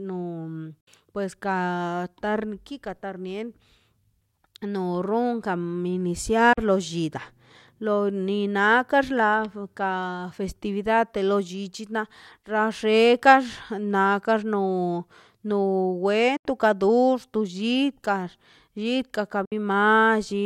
pues ti karnan mie no ronkan en misiar lo llidaꞌ lo ni naka xḻa roka festividad de loi lo llichi na xa xenkan naka xnon no wento ka no ux to llit kar llit ika ka bi mal